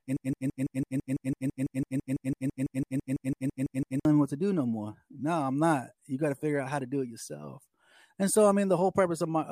telling me what to do no more. No, I'm not. You got to figure out how to do it yourself. And so, I mean, the whole purpose of my